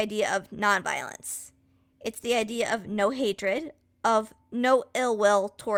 idea of nonviolence. It's the idea of no hatred, of no ill will towards